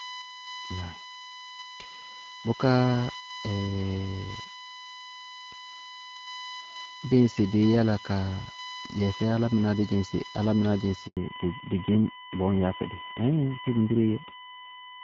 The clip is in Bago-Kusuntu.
Ŋnáa? Bʋká bɩɩ ŋsɩ dɩɩ yála ka yɛ fɛ álámɩná, dɩ dzɩŋ sɩ álámɩnáá dzɩŋ sɩ dɩ dzɩñ bɔɔ ŋŋ yáa fɛdɛ ɛɛɛ kedzimbireé,